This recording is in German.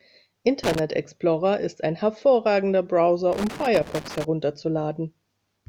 Internet Explorer ist ein hervorragender Browser, um Firefox herunterzuladen.